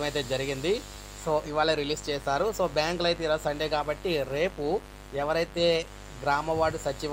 అయితే జరిగింది సో ఇవాళ రిలీజ్ చేశారు సో బ్యాంకులు అయితే ఈరోజు సండే కాబట్టి రేపు ఎవరైతే గ్రామ వార్డు